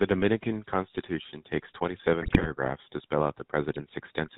The Dominican Constitution takes twenty-seven paragraphs to spell out the president's extensive